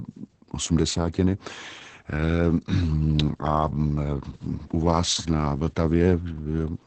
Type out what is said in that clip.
osmdesátiny, Eh, a eh, u vás na Vltavě, eh, v